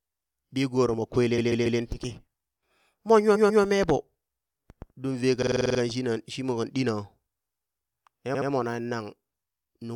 bi gurimon kwelen tiki mon yo mee ɓo dumve kan shiɗaŋ shimon ɗina, ne mwa nanghen nang